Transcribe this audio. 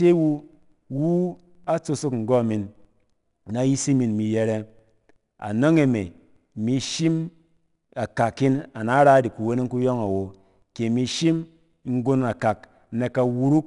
wu, iwu atsosok nggↄ nin na yisi min ii yɛrɛ. Anↄng e me, imi shim akakin ana ra iri kuweneng kuyↄng awo. kɛ imi shim nggon akak nɛ ka wuruk